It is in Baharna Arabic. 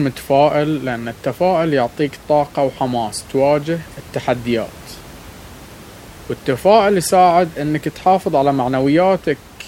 متفائل لأنه التفائل يعطيك طاقة وحماس تواجه التحديات، والتفاؤل يساعدك انك تحافظ على معنوياتك,